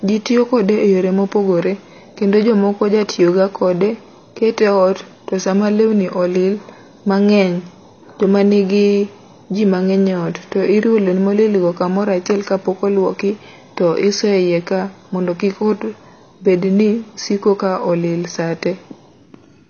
ji tiyo kode e yore mopogore, kendo jomoko ja tiyo ga kode, kete e ot. To sama lewni olil, mang'eny, joma nigi ji mang'eny e ot. To iriwo lewni molil go kamorachiel kapok olwoki to isoye iye ka mondo kik ot bed ni siko ka olil sa te.